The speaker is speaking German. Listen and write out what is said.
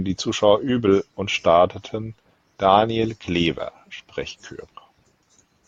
die Zuschauer übel und starteten „Daniel Klewer“-Sprechchöre.